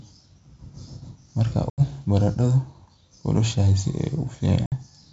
si aay si fican,